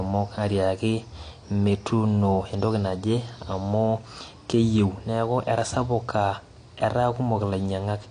entoki naje neaku etasapukaataa kumok ilainyangak